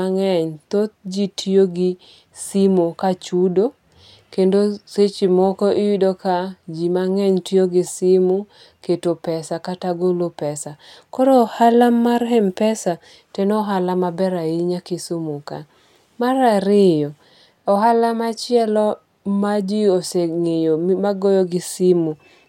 mang'eny. Thoth ji tiyo gi simu ka chudo. Kendo seche moko iyudo ka ji mang'eny tiyo gi simu keto pesa kata golo pesa. Koro ohala mar MPesa to en ohala maber ahinya Kisumo ka. Mar ariyo, ohala machielo ma ji oseng'eyo magoyo gi simu